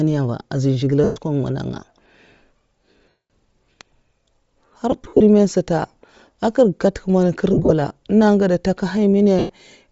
azun zhigilè tsungan nga mana ngan' nag. katak ntugwud man sata akèr'ga man nwoy akèr'ga'gwala'kinnè dè ntaka nhyè mana